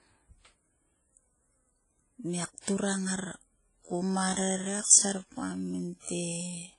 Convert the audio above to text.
miak